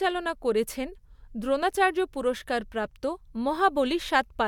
পরিচালনা করেছেন দ্রোণাচার্য পুরস্কারপ্রাপ্ত মহাবালী সতপাল।